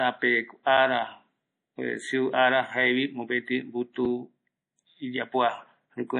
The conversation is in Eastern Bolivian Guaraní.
hora se